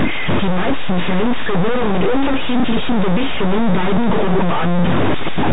Die meisten Fans gehören mit unterschiedlichen Gewichtungen beiden Gruppen an.